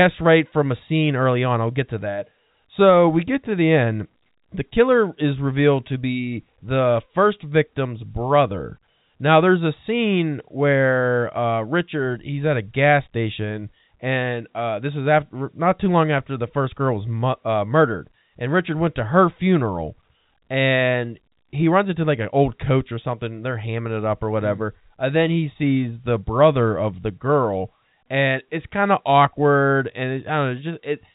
guessed right from a scene early on. I'll get to that. So we get to the end. The killer is revealed to be the first victim's brother. Now there's a scene where uh, Richard he's at a gas station, and uh, this is after not too long after the first girl was mu- uh, murdered, and Richard went to her funeral, and he runs into like an old coach or something. They're hamming it up or mm-hmm. whatever. And then he sees the brother of the girl, and it's kind of awkward. And it, I don't know, it's just it